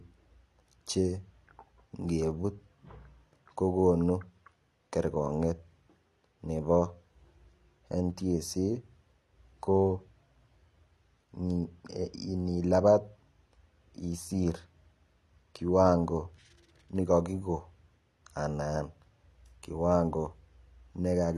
chengebuut kogonu kergonget nebo National Transport and Safety Authority ko nilabat isiir kiwango negakigoon anan kiwango